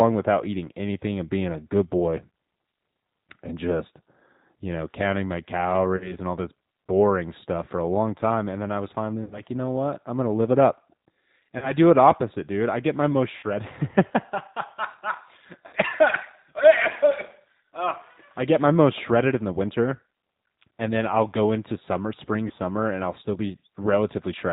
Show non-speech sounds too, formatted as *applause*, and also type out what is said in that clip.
without eating anything and being a good boy, and just you know counting my calories and all this boring stuff for a long time, and then I was finally like, you know what? I'm gonna live it up and do it opposite, dude. I get my most shredded. *laughs* Ah. I get my most shredded in the winter, and then I'll go into summer, spring, summer, and I'll still be relatively